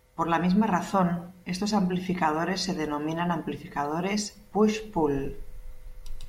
Por la misma razón, estos amplificadores se denominan amplificadores "push-pull".